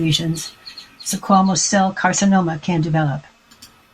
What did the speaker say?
lesions, squamous cell carcinoma can develop.